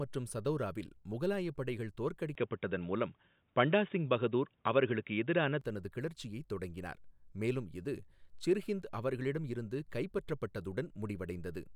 மற்றும் சதௌராவில் முகலாய படைகள் தோற்கடிக்கப்பட்டதன் மூலம் பண்டா சிங் பஹதூர் அவர்களுக்கு எதிரான தனது கிளர்ச்சியைத் தொடங்கினார் மேலும் இது சிர்ஹிந்த் அவர்களிடம் இருந்து கைப்பற்றப்பட்டதுடன் முடிவடைந்தது.